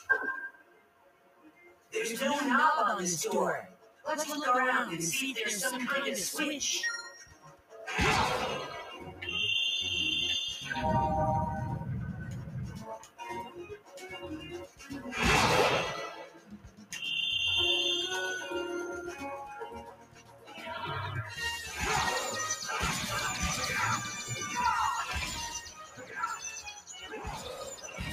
There's no knob on this door. Let's look around and see if there's some kind of switch.